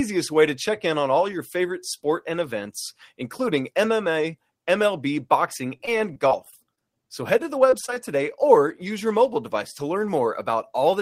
easiest way to check in on all your favorite sport and events, including MMA, MLB, boxing, and golf. So head to the website today or use your mobile device to learn more about all the